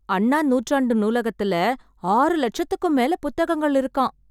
அண்ணா நூற்றாண்டு நூலகத்துல ஆறு லட்சத்துக்கும் மேல புத்தகங்கள் இருக்காம்...